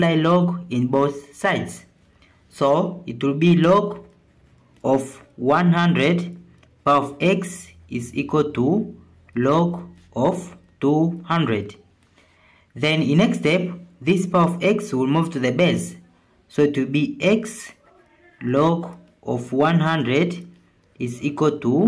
log in both sides. So it will be log of 100 power of x is equal to log of 200. Then in next step, this power of x will move to the base. So it will be x log of 100 is equal to